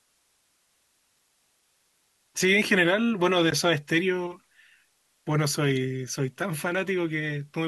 Sí, en general, bueno, de Soda Stereo. Bueno, soy, soy tan fanático que tú me